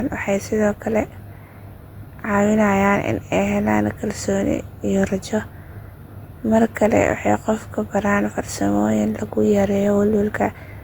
wexey sidhookale cawinayaan in ey xelaan kalsoni iyo rajo. markale wexey qofka baraan farsamoyin laguyareeyo walwalka